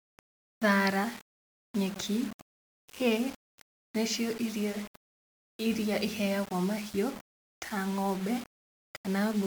Thara, nyeki, hay, nĩcio irio iria iheagwo mahiũ ta ng'ombe kana